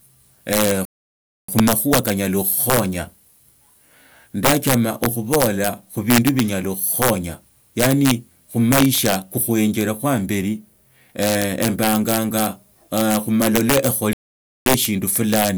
khumakhuha kanyala khukhukhonya ndaachama okhubola khubindu binyala khukhonya vaani khumaisha ya khuengitekho ambeli embaanyanga khumaisha ekhale shindu fulani